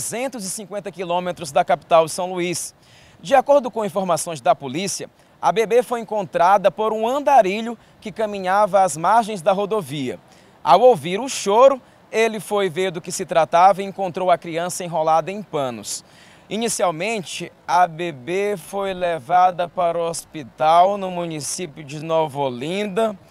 350 quilômetros da capital de São Luís. De acordo com informações da polícia, a bebê foi encontrada por um andarilho que caminhava às margens da rodovia. Ao ouvir o choro, ele foi ver do que se tratava e encontrou a criança enrolada em panos. Inicialmente, a bebê foi levada para o hospital no município de Nova Olinda.